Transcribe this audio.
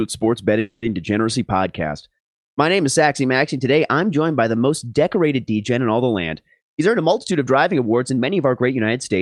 Sports Betting Degeneracy Podcast. My name is Saxy Max, and today I'm joined by the most decorated degen in all the land. He's earned a multitude of driving awards in many of our great United States,